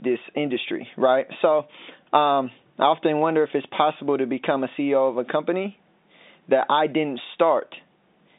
this industry, right? So, um, I often wonder if it's possible to become a CEO of a company that I didn't start